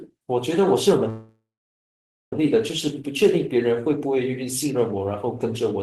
我觉得我是有能力的，就是不确定别人会不会愿意信任我，然后跟着我